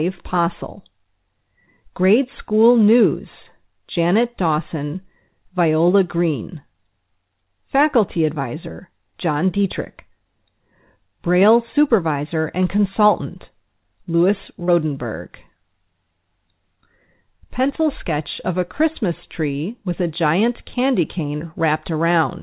Dave Possel. Grade School News Janet Dawson, Viola Green. Faculty Advisor John Dietrich. Braille Supervisor and Consultant Louis Rodenberg. Pencil sketch of a Christmas tree with a giant candy cane wrapped around.